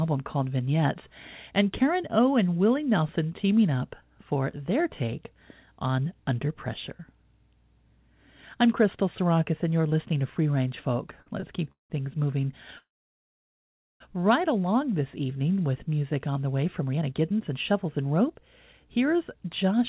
album called Vignettes. And Karen O and Willie Nelson teaming up for their take on Under Pressure. I'm Crystal Sarakas, and you're listening to Free Range Folk. Let's keep things moving right along this evening with music on the way from Rhiannon Giddens and Shovels and Rope. Here's Josh